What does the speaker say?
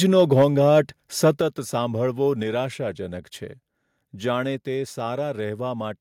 ઘોંઘાટ સતત સાંભળવો નિરાશાજનક છે, જાણે તે સારા રહેવા માટે